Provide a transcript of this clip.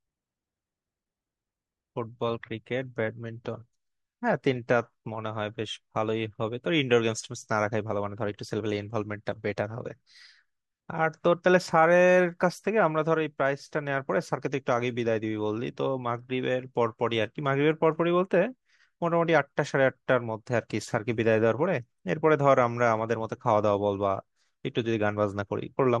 football cricket badminton হ্যাঁ তিনটা মনে হয় বেশ ভালোই হবে তোর ইনডোর গেমস টেমস না রাখাই ভালো মানে ধর একটু ছেলেপেলে ইনভলভমেন্টটা বেটার হবে আর তোর তাহলে স্যারের কাছ থেকে আমরা ধর এই প্রাইসটা নেওয়ার পরে স্যারকে তো একটু আগেই বিদায় দিবি বললি তো মাগরিবের পরপরই আর কি মাগরিবের পরপরই বলতে মোটামুটি আটটা সাড়ে আটটার মধ্যে আর কি স্যারকে বিদায় দেওয়ার পরে এরপরে ধর আমরা আমাদের মতো খাওয়া দাওয়া বল বা একটু যদি গান বাজনা করি করলাম